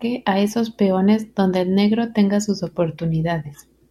a esos peones donde el negro tenga sus oportunidades.